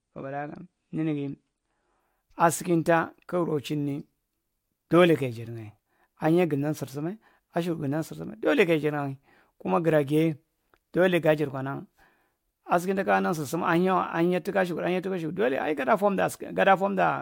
Makana ninigi asikikin gkigi rocht sir- sima askugudu nginan sir- sima dole kaja jiddinguya kuma gira giye ɗole ghuajadi kana, asikinta kiga’a nan sir- sima ahinna alimnya daga askukudwa tuga ashukudwa ɗole ai ga ɗa fonda